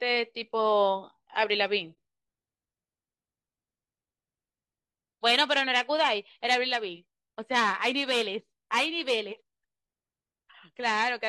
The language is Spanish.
tipo Avril Lavigne. Bueno, pero no era Kudai, era Avril Lavigne. O sea, hay niveles, hay niveles. Claro, que